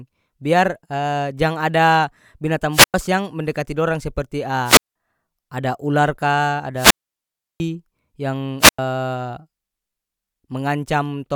biar jang ada binatang buas yang mendekati dorang seperti ada ular ka babi yang mengancam